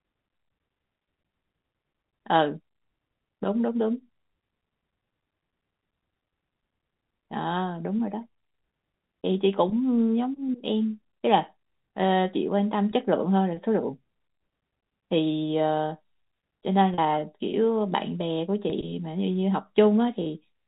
ừ, đúng, đúng, đúng, ờ, đúng rồi đó. Thì chị cũng giống em, tức là ờ, chị quan tâm chất lượng hơn là số lượng. Thì ờ, cho nên là kiểu bạn bè của chị mà như, như học chung á thì,